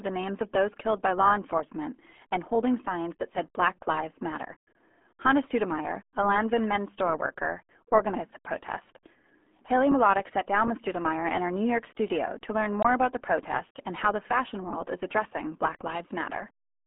the names of those killed by law enforcement and holding signs that said Black Lives Matter. Hannah Stoudemire, a Lanvin men's store worker, organized the protest. Haley Mlotek sat down with Stoudemire in our New York studio to learn more about the protest and how the fashion world is addressing Black Lives Matter.